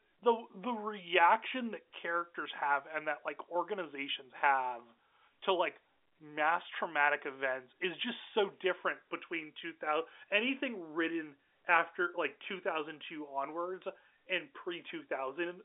the the reaction that characters have and that like organizations have to like mass traumatic events is just so different between 2000 anything written after like 2002 onwards and pre 2000